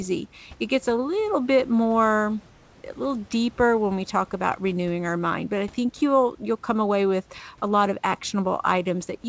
easy. It gets a little bit more a little deeper when we talk about renewing our mind but i think you'll you'll come away with a lot of actionable items that